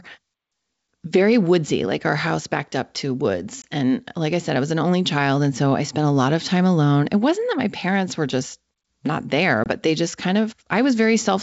very woodsy, like our house backed up to woods. And like I said, I was an only child. And so I spent a lot of time alone. It wasn't that my parents were just not there, but they just kind of, I was very self